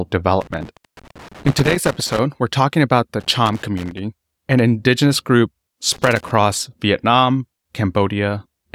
development. In today's episode, we're talking about the Cham community, an indigenous group spread across Vietnam, Cambodia,